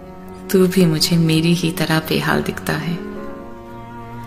तू भी मुझे मेरी ही तरह बेहाल दिखता है